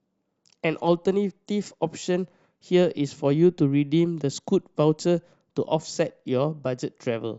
an alternative option here is for you to redeem the Scoot voucher to offset your budget travel